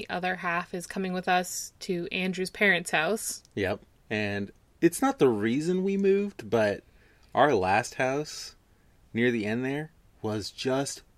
other half is coming with us to Andrew's parents' house. Yep. And it's not the reason we moved, but our last house near the end there was just